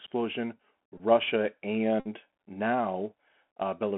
explosion. Russia and now uh, Belarus